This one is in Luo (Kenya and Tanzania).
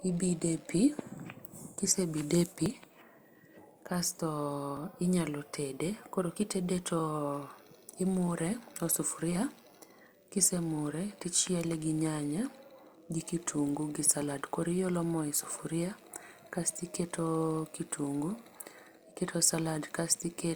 ibide e pi, kisebide e pi kasto inyalo tede koro kitede to imure o sufuria kisemure tichiele gi nyanya gi kitungu gi salad. Koro iolo mo e sufuria kastiketo kitungu tiketo salad kastiketo